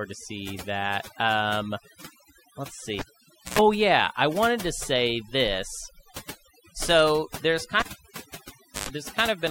to see that. Um, let's see Oh yeah, I wanted to say this. So there's kind there's kind of been